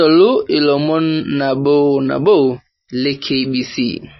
ilomon nabo o nabo le k.b.c